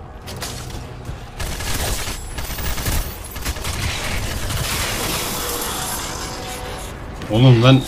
Oğlum ben